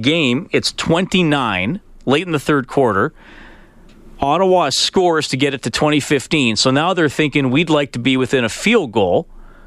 game, it's 29 late in the third quarter. Ottawa scores to get it to 2015. So now they're thinking we'd like to be within a field goal